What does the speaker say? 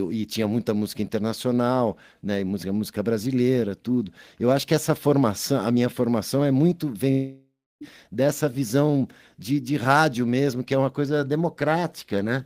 e, e, tinha muita música internacional, né, e música, música brasileira, tudo. Eu acho que essa formação, a minha formação é muito, vem dessa visão de, de rádio mesmo, que é uma coisa democrática, né?